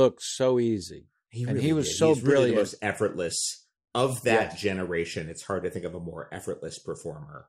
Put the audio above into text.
look so easy. He really and he was did. so He's brilliant, really the most effortless of that yes. generation, it's hard to think of a more effortless performer.